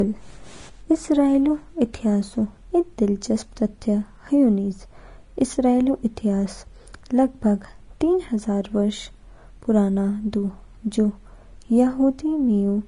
मिस्रऊ इतिहासऊ इद दिलचस्प तथ्य ह्यू दू। मिस्रऊ प्राचीन सभ्यता लगभग इक्तीस सौ ईसा पूर्व इस शुरू हाचो, जब राजा मेनेस इस ऊपरी